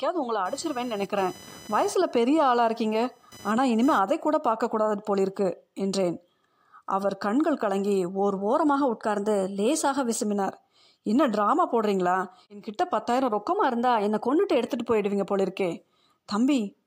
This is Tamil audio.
என்னைக்காவது உங்களை அடிச்சிருவேன்னு நினைக்கிறேன் வயசில் பெரிய ஆளாக இருக்கீங்க ஆனால் இனிமேல் அதை கூட பார்க்கக்கூடாது போலிருக்கு என்றேன் அவர் கண்கள் கலங்கி ஓர் ஓரமாக உட்கார்ந்து லேசாக விசுமினார் என்ன ட்ராமா போடுறீங்களா என்கிட்ட பத்தாயிரம் ரொக்கமாக இருந்தால் என்னை கொண்டுட்டு எடுத்துகிட்டு போயிடுவீங்க போலிருக்கே தம்பி